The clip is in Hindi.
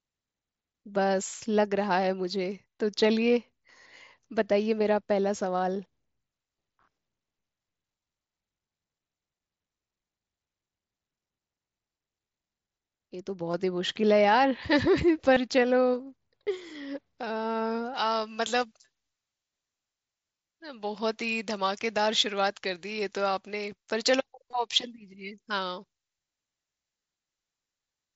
बस लग रहा है मुझे तो चलिए बताइए मेरा पहला सवाल ये तो बहुत ही मुश्किल है यार पर चलो आ, आ, मतलब बहुत ही धमाकेदार शुरुआत कर दी ये तो आपने पर चलो ऑप्शन दीजिए हाँ